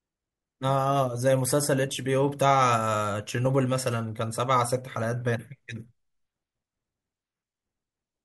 اه زي مسلسل اتش بي او بتاع آه، تشيرنوبل مثلا كان سبع ست حلقات باين كده